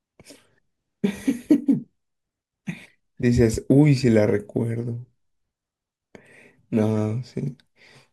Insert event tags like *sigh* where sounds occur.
*laughs* Dices, uy, si la recuerdo. No, sí.